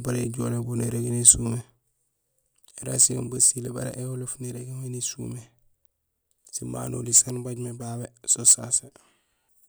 bara éjoola nérégé nésumé, érasihon basilé bara éholoof nérégé nésumé. Simano oli saan ubaaj mé babé so sasé.